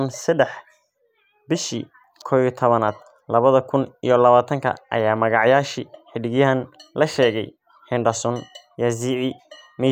sadex bishi koyatawanad labada kun iyo lawatanka aya magacyashi xidigyan lashegeya :Henderson, Yazici,